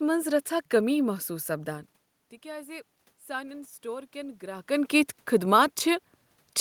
منٛز رژھا كمی محسوس سپدان تكیازِ سانٮ۪ن سٹورکین گراكن کتھۍ خدمات چھِ، چھِ